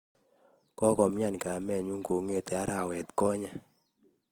kokomian kamenyu kong'ete arawet konye